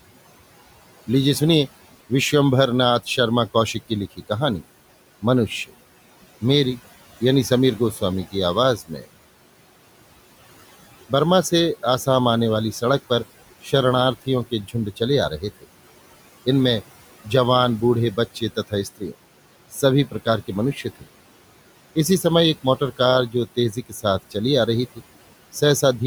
लीजिए सुनिए विश्वंभर नाथ शर्मा कौशिक की लिखी कहानी मनुष्य मेरी यानी समीर गोस्वामी की आवाज में बर्मा से आसाम आने वाली सड़क पर शरणार्थियों के झुंड चले आ रहे थे इनमें जवान बूढ़े बच्चे तथा स्त्रियां सभी प्रकार के मनुष्य थे इसी समय एक मोटर कार जो तेजी के साथ चली आ रही थी सहसा